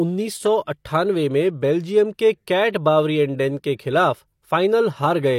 उन्नीस सौ अट्ठानवे में बेल्जियम के कैटबावरिएनडेन के खिलाफ फ़ाइनल हार गए